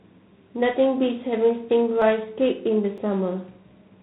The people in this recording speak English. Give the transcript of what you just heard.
nothing beats having steamed Rice Cake in the summer